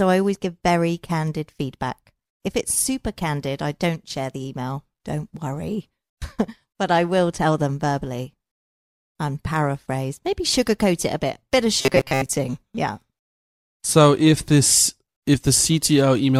so I always give very candid feedback. If it's super candid, I don't share the email. Don't worry. but I will tell them verbally and paraphrase, maybe sugarcoat it a bit, bit of sugarcoating. Yeah. So if this if the CTO emails